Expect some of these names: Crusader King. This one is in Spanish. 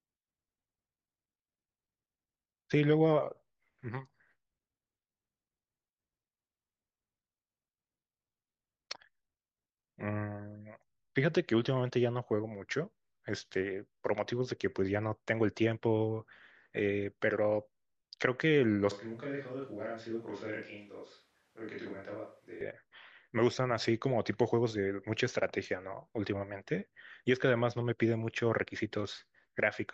Sí, luego, ujú. Mm, fíjate que últimamente ya no juego mucho, este, por motivos de que pues ya no tengo el tiempo, eh, pero creo que los que nunca he dejado de jugar han sido Crusader King 2, el que te comentaba, de, me gustan así como tipo juegos de mucha estrategia, ¿no? Últimamente, y es que además no me pide muchos requisitos gráficos,